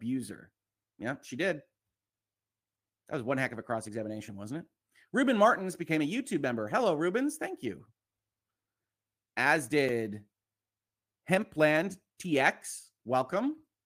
abuser. Yep, she did. That was one heck of a cross examination, wasn't it? Ruben Martins became a YouTube member. Hello, Rubens. Thank you. As did Hempland TX. Welcome.